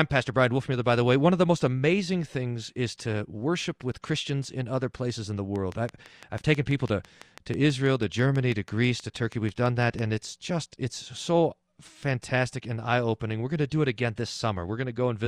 I'm Pastor Bryan Wolfmueller, by the way. One of the most amazing things is to worship with Christians in other places in the world. I've I've taken people to to Israel, to Germany, to Greece, to Turkey. We've done that, and it's just it's so fantastic and eye opening. We're going to do it again this summer. We're going to go and